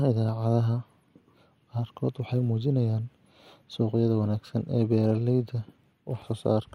idaacadaha qaarkood waxay muujinayaan suuqyada wanaagsan ee beeralayda wax soo saarka.